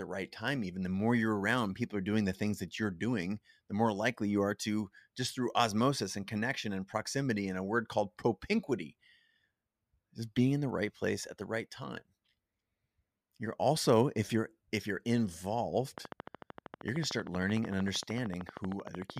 the right time. Even the more you're around, people are doing the things that you're doing, the more likely you are to, just through osmosis and connection and proximity and a word called propinquity, just being in the right place at the right time. You're also, if you're if you're involved, you're going to start learning and understanding who other key